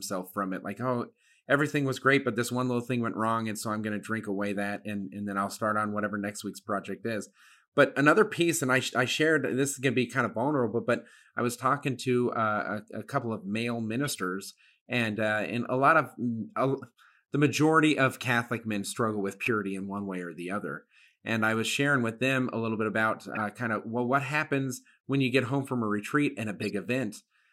themselves from it. Like, oh, everything was great, but this one little thing went wrong. And so I'm going to drink away that and, and then I'll start on whatever next week's project is. But another piece, and I, I shared this is going to be kind of vulnerable, but I was talking to uh, a, a, couple of male ministers, and uh, and a lot of a, the majority of Catholic men struggle with purity in one way or the other. And I was sharing with them a little bit about uh, kind of well, what happens when you get home from a retreat and a big event.